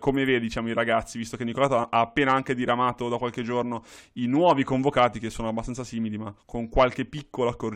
come vedi diciamo i ragazzi, visto che Nicolata ha appena anche diramato da qualche giorno i nuovi convocati che sono abbastanza simili, ma con qualche piccolo